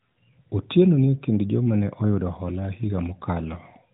Otieno ni ekind joma ne oyudo hola higa mokalo